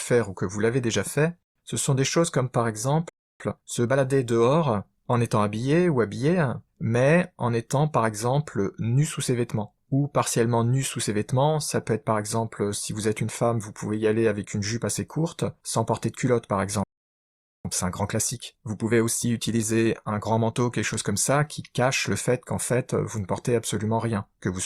faire ou que vous l'avez déjà fait. Ce sont des choses comme par exemple se balader dehors en étant habillé ou habillé, mais en étant par exemple nu sous ses vêtements ou partiellement nu sous ses vêtements, ça peut être par exemple si vous êtes une femme, vous pouvez y aller avec une jupe assez courte, sans porter de culotte par exemple, c'est un grand classique. Vous pouvez aussi utiliser un grand manteau, quelque chose comme ça, qui cache le fait qu'en fait vous ne portez absolument rien, que vous